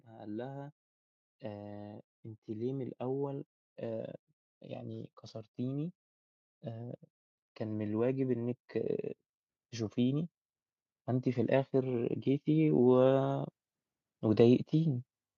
قال لها آه أنت ليه من الأول آه يعني كسرتيني آه كان من الواجب إنك آه، تشوفيني أنت في الآخر جيتي و... وضايقتيني